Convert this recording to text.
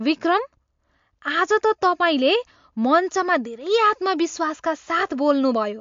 विक्रम! आज त तपाईँले मञ्चमा धेरै आत्मविश्वासका साथ बोल्नुभयो!